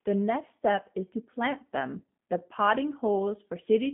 the next step is to plant them the potting holes for city